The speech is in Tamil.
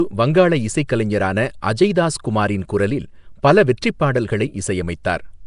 வங்காள இசைக்கலைஞரான அஜய் தாஸ் குமாரின் குரலில் பல வெற்றிப் பாடல்களை இசையமைத்தார்.